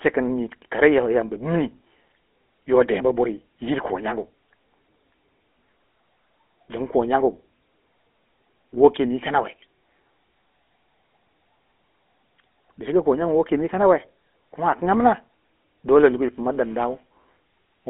cekin kare Yamba bimni yo debu buri yir yi yir ko nyangu to yiri din ko nyangu ko kem yi kanawe a gwala dacike ko nyangu ko kem yi kanawe ko akingamna dole a lokoci wuna dandai